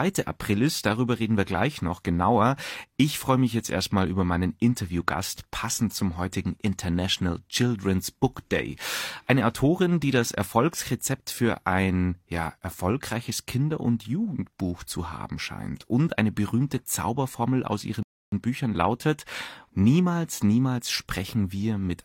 2. April ist, darüber reden wir gleich noch genauer. Ich freue mich jetzt erstmal über meinen Interviewgast, passend zum heutigen International Children's Book Day. Eine Autorin, die das Erfolgsrezept für ein ja, erfolgreiches Kinder- und Jugendbuch zu haben scheint. Und eine berühmte Zauberformel aus ihren Büchern lautet, Niemals, niemals sprechen wir mit